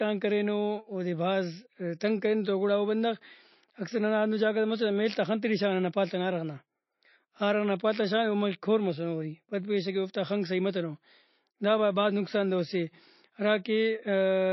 کرینو اودے بھاز تنگ کرینو تو گڑا ا بندغ اکثر ننا ہندنو جاگہ ئس مسنے میل تا خن تے ٹی شاغانو ہندا پال تان آرغ نا آرغ نا پال تا شاغارہ او میلک کھور مسنو وری پد بھی سے کہ اوفتا خنک سہی متنو دا بھاز نقصاندہ اوسےہراکہ